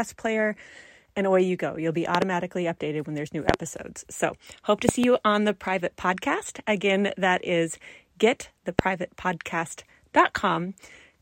player, and away you go. You'll be automatically updated when there's new episodes. So, hope to see you on the private podcast. Again, that is gettheprivatepodcast.com.